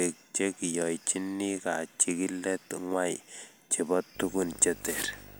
che kiyoichini kachikilet ngwai chebo tukun che ter